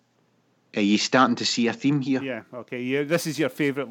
Are you starting to see a theme here? Yeah. Okay. Yeah. This is your favourite line.